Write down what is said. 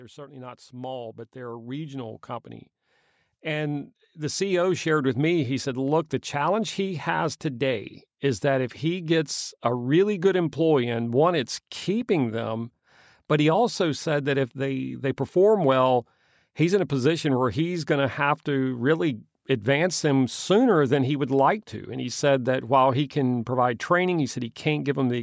They're certainly not small, but they're a regional company. And the CEO shared with me, he said, Look, the challenge he has today is that if he gets a really good employee and one, it's keeping them. But he also said that if they, they perform well, he's in a position where he's going to have to really advance them sooner than he would like to. And he said that while he can provide training, he said he can't give them the